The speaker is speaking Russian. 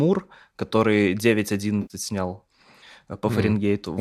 Мур, который 9.11 снял э, по mm-hmm. Фаренгейту. Mm-hmm.